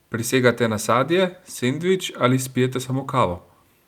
Prisegate na sadje, sendvič ali spijete samo kavo?